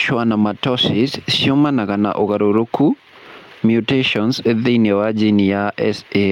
schwannomatosis ciumanaga na ũgarũrũku (mutations) thĩinĩ wa jini cia